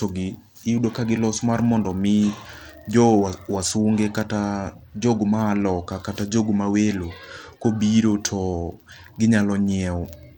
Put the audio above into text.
gi iyudo ka giloso mar mondo mi jo wasunge kata jogo ma a loka kata jogo ma welo kobiro to ginyalo nyiew